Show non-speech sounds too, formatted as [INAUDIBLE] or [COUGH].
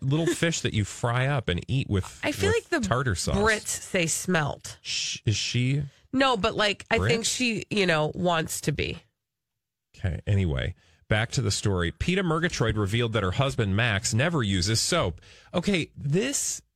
little [LAUGHS] fish that you fry up and eat with. I feel with like the tartar sauce. Brits say smelt. Sh- is she no, but like Brit? I think she, you know, wants to be. Okay. Anyway, back to the story. Peta Murgatroyd revealed that her husband Max never uses soap. Okay, this